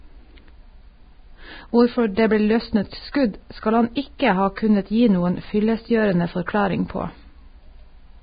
Hvorfor det ble løsnet skudd skal han ikke ha kunnet gi noen fyllestgjørende forklaring på.